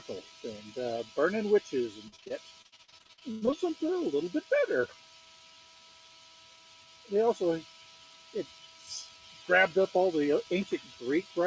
knuckles and uh, burning witches and shit, Muslims were a little bit better. They also, it grabbed up all the ancient Greek